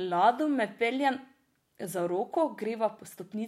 Lado me pelje za roko, greva po stopnicah